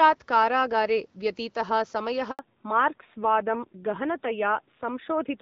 कारागारे व्यतीतः समयः मार्क्स् वादं गहनतया संशोधितुं